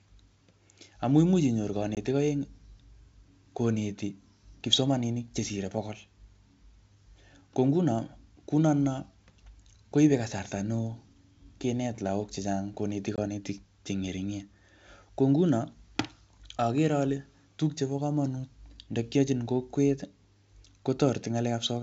Amu imuch inyoru kanetik aeng koneti kipsomaninik chesire bokol. Ko nguno, kuu notono, koibe kasarta neoo kinet lagok chechang koneti kanetik che ngeringen. Ko nguno, agere ale tuguk chebo komonut ndakiochin kokwet, kotereti en ngalekap